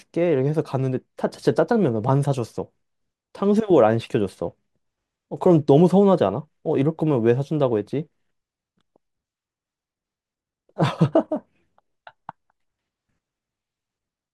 사줄게. 이렇게 해서 갔는데, 타, 진짜 짜장면을 만 사줬어. 탕수육을 안 시켜줬어. 어, 그럼 너무 서운하지 않아? 어, 이럴 거면 왜 사준다고 했지?